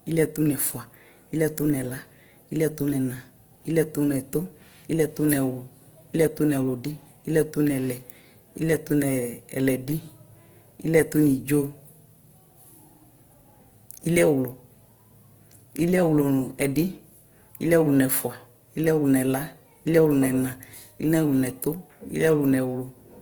iliɛtʋ nɛfʋa, iliɛtʋ nɛla, iliɛtʋ nɛla, iliɛtʋ nɛna, iliɛtʋ nɛtʋ, iliɛtʋ nɛwlu, iliɛtʋ nɛwludi, iliɛtʋ nɛlɛ, iliɛtʋ nɛlɛdi, iliɛtʋ nidzo, iliɛwlʋ, iliɛwlʋ ɛdi, iliɛwlʋ nɛfʋa, iliɛwlʋ nɛla, iliɛwlʋ nɛna, iliɛwlʋ nɛtʋ, iliɛwlʋ nɛwlu,